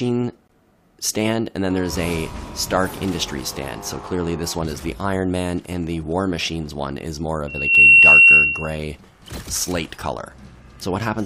Machine stand, and then there's a Stark Industry stand. So clearly this one is the Iron Man, and the War Machines one is more of like a darker gray slate color. So what happens